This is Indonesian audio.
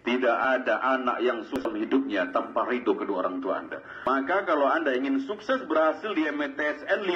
tidak ada anak yang sukses hidupnya tanpa ridho kedua orang tua anda maka kalau anda ingin sukses berhasil di MTSN 5